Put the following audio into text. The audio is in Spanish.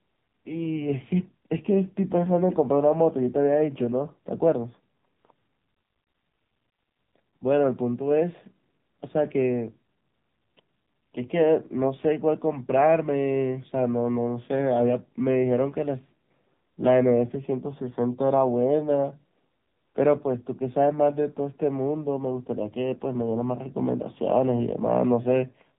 y es que, es que estoy pensando en comprar una moto, yo te había dicho, ¿no? ¿Te acuerdas? Bueno, el punto es, o sea, que, que es que no sé cuál comprarme, o sea, no, no, no sé, había, me dijeron que las, la n s NS sesenta era buena, Pero pues tú que sabes más de todo este mundo, me gustaría que pues me dieras más recomendaciones y demás, no sé,